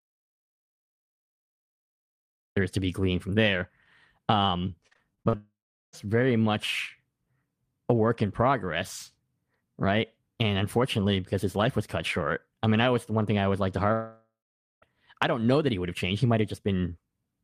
there is to be gleaned from there um, but very much a work in progress, right? And unfortunately, because his life was cut short, I mean, I was the one thing I always like to harp I don't know that he would have changed. He might have just been,